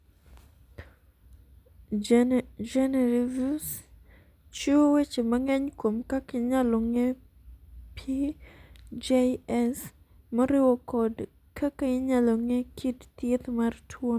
Genereviews chiwo weche mang'eny kuom kaka inyalo ng'e PJS moriwo koda kaka inyalo ng'e kit thieth mar tuwono.